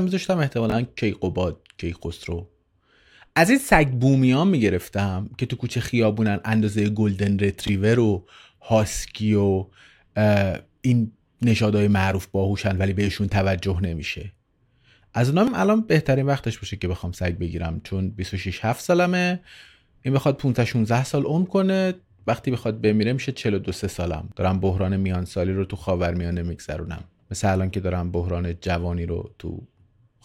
میذاشتم احتمالا کیقوباد، کیخسرو از این سگ بومیان میگرفتم که تو کوچه خیابونن اندازه گلدن رتریور و هاسکی و این نشادهای معروف باهوشن ولی بهشون توجه نمیشه از اونام الان بهترین وقتش باشه که بخوام سگ بگیرم چون 26 7 سالمه این بخواد 15 16 سال عمر کنه وقتی بخواد بمیره میشه 42 3 سالم دارم بحران میان سالی رو تو خاورمیانه میگذرونم مثل الان که دارم بحران جوانی رو تو